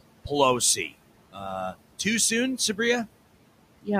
Pelosi. Uh, too soon, Supriya? Yeah,